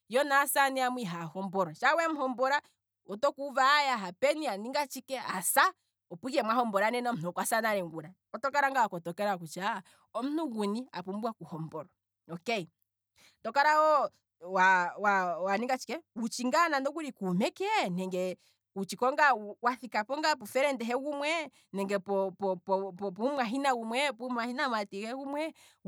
yo naasamane yamwe ihaya hombola, sha wemu hombola oto kuuva kutya aha peni, asa, opo ike mwa hombola nena omuntu okwasa nale ngula, oto kala ngaa wa kotokela kutya omuntu guni a pumbwa oku hombolwa, okay, to kala wo- wo waninga tshike, wutshi ngaa kuume ke, wutshiko ngaa, wathikapo pufelende he gumwe, nenge po- po- pumwahina gumwe, pumwahina mati gwe gumwe,